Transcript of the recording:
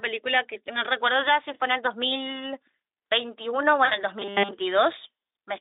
película que no recuerdo ya si fue en el 2021 o el 2022. Me